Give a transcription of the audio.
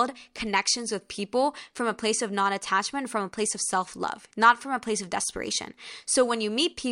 connections with people from a place of non attachment, from a place of self love, not from a place of desperation. So when you meet